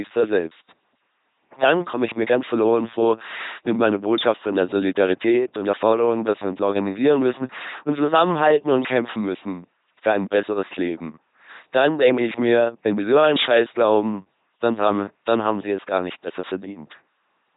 Priester selbst dann komme ich mir ganz verloren vor mit meiner Botschaft von der Solidarität und der Forderung, dass wir uns organisieren müssen und zusammenhalten und kämpfen müssen für ein besseres Leben. Dann denke ich mir, wenn die so einen Scheiß glauben, dann haben, dann haben sie es gar nicht besser verdient.